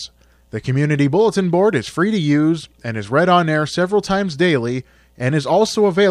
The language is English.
The Community Bulletin Board is free to use and is read on air several times daily and is also